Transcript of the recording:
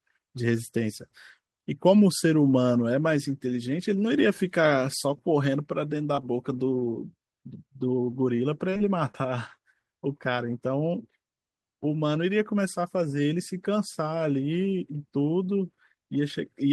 de resistência. E como o ser humano é mais inteligente, ele não iria ficar só correndo para dentro da boca do, do gorila para ele matar o cara. Então, o humano iria começar a fazer ele se cansar ali e tudo. Ia, che- ia